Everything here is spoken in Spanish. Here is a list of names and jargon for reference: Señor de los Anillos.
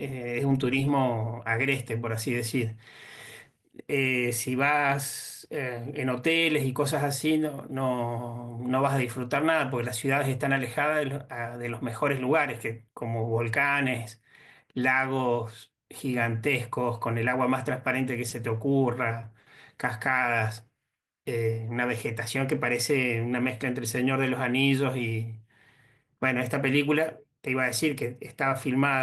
eh, es un turismo agreste, por así decir. Eh, si vas eh, en hoteles y cosas así, no, no, no vas a disfrutar nada, porque las ciudades están alejadas de, lo- a- de los mejores lugares, que, como volcanes, lagos gigantescos, con el agua más transparente que se te ocurra, cascadas, eh, una vegetación que parece una mezcla entre el Señor de los Anillos bueno, esta película, te iba a decir que estaba filmada